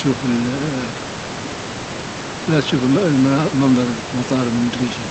تشوف المنظر من الطايرة من دريشة